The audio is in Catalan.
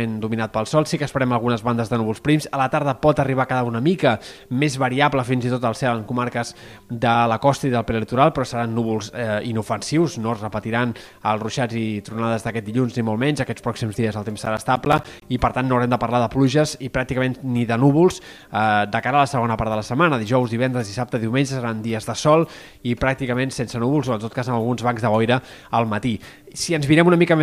dominat pel sol. Sí que esperem algunes bandes de núvols prims. A la tarda pot arribar cada una mica més variable fins i tot el cel en comarques de la costa i del prelitoral, però seran núvols eh, inofensius, no es repetiran els ruixats i tronades d'aquest dilluns, ni molt menys. Aquests pròxims dies el temps serà estable i, per tant, no haurem de parlar de pluges i pràcticament ni de núvols eh, de cara a la segona part de la setmana. Dijous, divendres, dissabte, diumenge seran dies de sol i pràcticament sense núvols, o en tot cas amb alguns bancs de boira al matí si ens mirem una mica més